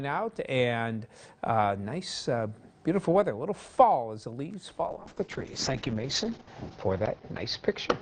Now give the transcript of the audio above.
out and uh, nice, uh, beautiful weather. A little fall as the leaves fall off the trees. Thank you, Mason, for that nice picture.